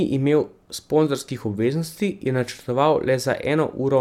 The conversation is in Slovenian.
imel sponzorskih obveznosti, je načrtoval le za eno uro